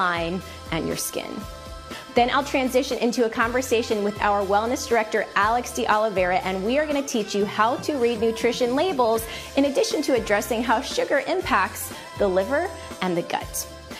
and your skin. Then I'll transition into a conversation with our wellness director, Alex De Oliveira, and we are going to teach you how to read nutrition labels in addition to addressing how sugar impacts the liver and the gut.